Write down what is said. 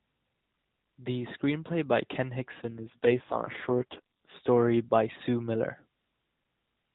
The screenplay by Ken Hixon is based on a short story by Sue Miller.